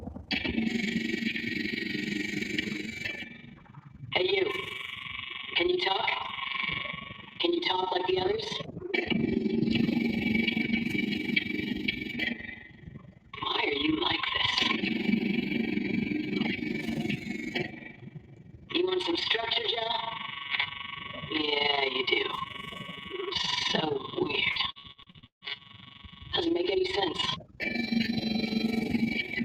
Hey, you. Can you talk? Can you talk like the others? some structure, gel. Yeah, you do. So weird. Doesn't make any sense.